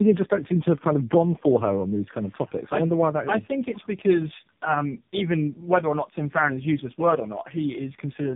media just don't seem to have kind of gone for her on these kind of topics. I, I wonder why that is. I think it's because um, even whether or not Tim Farron has used this word or not, he is considered